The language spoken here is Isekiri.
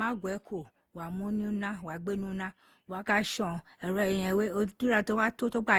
ma gue kuro, wo wa mu ni una, wa gbe ni una, wo wa ka tsọn, ẹyạn we ọ twira to wa to to gba